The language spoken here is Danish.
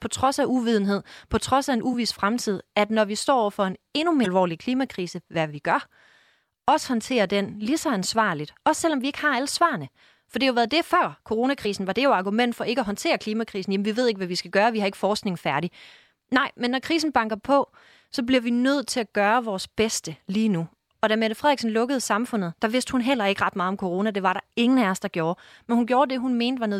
på trods af uvidenhed, på trods af en uvis fremtid, at når vi står for en endnu mere alvorlig klimakrise, hvad vi gør, også håndterer den lige så ansvarligt, også selvom vi ikke har alle svarene. For det har jo været det før coronakrisen, var det jo argument for ikke at håndtere klimakrisen. Jamen, vi ved ikke, hvad vi skal gøre, vi har ikke forskning færdig. Nej, men når krisen banker på, så bliver vi nødt til at gøre vores bedste lige nu. Og da Mette Frederiksen lukkede samfundet, der vidste hun heller ikke ret meget om corona. Det var der ingen af os, der gjorde. Men hun gjorde det, hun mente var